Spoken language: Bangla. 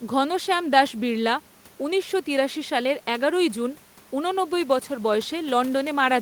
ঘনশ্যাম দাস বিড়লা ঊনিশশো তিরাশি সালের এগারোই জুন উননব্বই বছর বয়সে লন্ডনে মারা